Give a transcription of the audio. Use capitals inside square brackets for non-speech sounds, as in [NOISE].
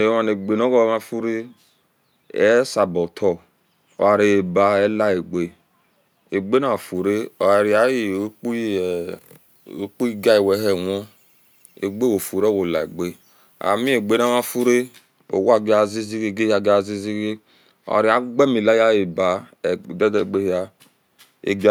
omanigeniga mafure asobota ogava abia elaege agenifura ogavea upu [HESITATION] upu gani wehewin agewofure owalige amiageni nfure owa gizeze agihazizeze ogareabio mila yaba edidi gie hia ageye